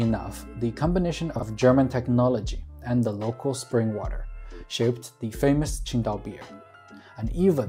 enough, the combination of German technology and the local spring water shaped the famous Qingdao beer, and even